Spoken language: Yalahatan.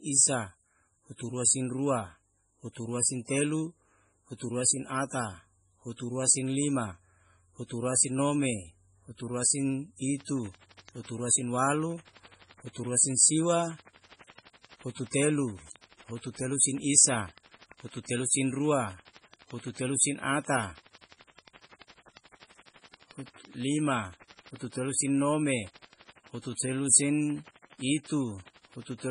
tunisa, huturua tunrua, huturua sin telu, hutura sin ata, huturua sin nima, huturua sin nome, huturua sin itu, hiturua sin siwa, hututelu. hututelu sin isa, hututelu sin asa, hututelu sin rua, hututelu sin ata hutulelu sin lima, hututelu sin nome, hututelu sin itu, ututelu